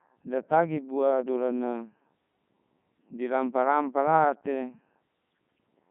datagi bua doran a dirampa rampa la te